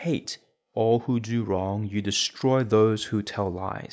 hate all who do wrong. You destroy those who tell lies.